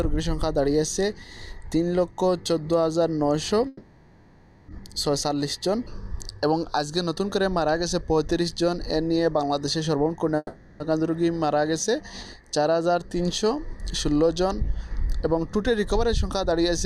রোগীর সংখ্যা দাঁড়িয়েছে তিন লক্ষ চোদ্দো হাজার নয়শো ছয়চল্লিশ জন এবং আজকে নতুন করে মারা গেছে পঁয়ত্রিশ জন এ নিয়ে বাংলাদেশে সর্বমোট কন্যাকান্ত রোগী মারা গেছে চার হাজার তিনশো ষোলো জন এবং টুটে রিকভারের সংখ্যা দাঁড়িয়েছে